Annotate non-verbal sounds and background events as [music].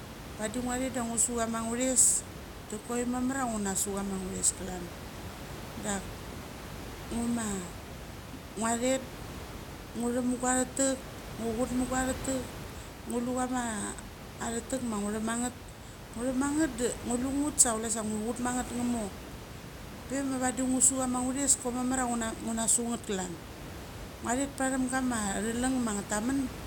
vade ngo thet da. Ngusu ma nguthes, da koi mamar ngo na sa chia ma nguthes klan. Dak [hesitation] ngu ma ngia thet nguthek ma gua thetek, ngnchut ma guathetek ngulu chama [hesitation] athetka ma ngo thek mathek, nguthes ma nget da ngulu thet sa chula sa nguchut manget ngo thaes koi mamr [hesitation] su nget klan. Ngia thet path. Kama theleng em, ma ngn thamen